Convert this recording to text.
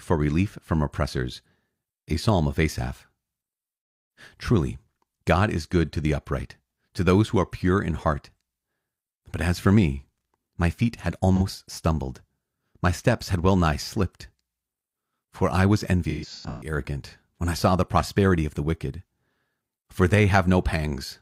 for Relief from Oppressors, a psalm of Asaph. Truly, God is good to the upright, to those who are pure in heart. But as for me, my feet had almost stumbled, my steps had well nigh slipped. For I was envious of the arrogant when I saw the prosperity of the wicked. For they have no pangs,